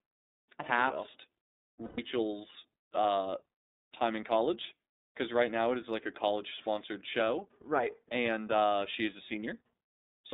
past Rachel's uh, time in college, because right now it is like a college sponsored show. Right. And uh, she is a senior, so